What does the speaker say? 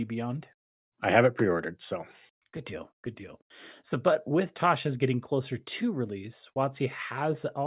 Beyond. I have it pre-ordered, so Good deal. Good deal. So, but with Tasha's getting closer to release, WotC has also